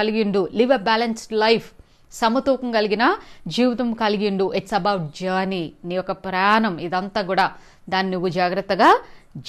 కలిగి ఉండు live a balanced life సమతూకం కలిగిన జీవితం కలిగి ఉండు ఇట్స్ అబౌట్ జర్నీ నీ యొక్క ప్రయాణం ఇదంతా కూడా దాన్ని నువ్వు జాగ్రత్తగా